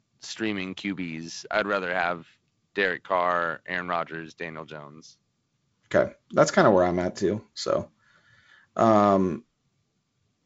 streaming QBs. I'd rather have Derek Carr, Aaron Rodgers, Daniel Jones. Okay, that's kind of where I'm at too. So, um,